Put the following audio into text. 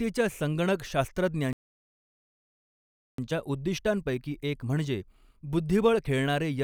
संगणक शास्त्रज्ञांच्या उद्दिष्टांपैकी एक म्हणजे बुद्धिबळ खेळणारे